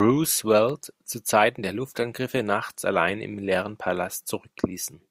Roosevelt zu Zeiten der Luftangriffe nachts allein im leeren Palast zurückließen.